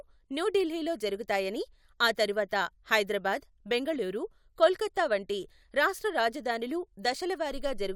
న్యూఢిల్లీలో జరుగుతాయని, ఆ తర్వాత హైదరాబాద్, బెంగళూరు, కోల్కతా వంటి రాష్ట్ర రాజధానులు దశలవారీగా